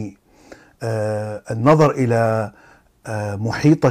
آه، النظر الى محيطك